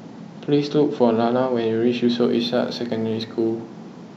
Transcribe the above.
please look for Lana when you reach Yusof Ishak Secondary School